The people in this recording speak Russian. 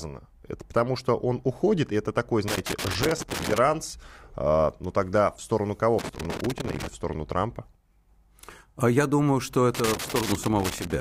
это потому что он уходит, и это такой, знаете, жест, реверанс. Э, ну тогда в сторону кого? В сторону Путина или в сторону Трампа? А я думаю, что это в сторону самого себя.